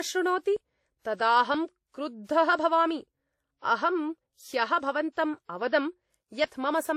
श्रुणोति तदाहं क्रुद्धः भवामि, अहं ह्यः भवन्तं अवदं यत् मम